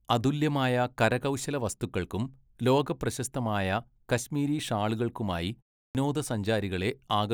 അതുല്യമായ കരകൗശലവസ്തുക്കൾക്കും ലോകപ്രശസ്തമായ കശ്മീരി ഷാളുകൾക്കുമായി വിനോദസഞ്ചാരികളെ